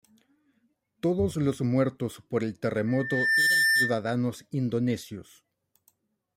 Todos los muertos por el terremoto eran ciudadanos indonesios.